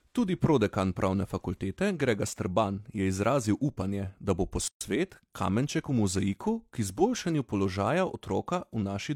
Tudi prodekan pravne fakultete Grega Strban je izrazil upanje, da bo posvet kamenček v mozaiku k izboljšanju položaja otroka v naši